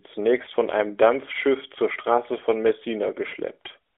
zunächst von einem Dampfschiff zur Straße von Messina geschleppt.